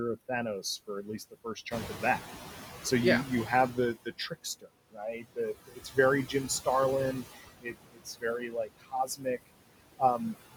of Thanos for at least the first chunk of that. So you yeah. you have the the trickster, right? The it's very Jim Starlin. It it's very like cosmic. Um,